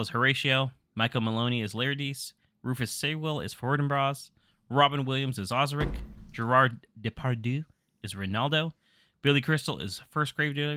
is Horatio. Michael Maloney is Laertes. Rufus Sewell is Fortinbras. Robin Williams is Osric. Gerard Depardieu is Reynaldo, Billy Crystal is First Gravedigger.